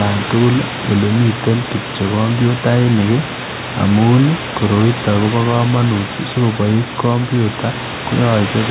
olan tukul ole mitten kompytainik amun koroiton kobo kamanut sikobois kompyta koyache